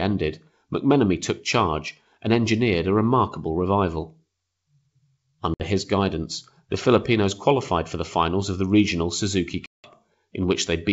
ended, McMenemy took charge and engineered a remarkable revival. Under his guidance, the Filipinos qualified for the finals of the regional Suzuki Cup in which they beat